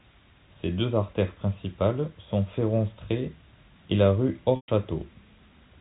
Ses deux artères principales sont Féronstrée et la rue Hors-Château.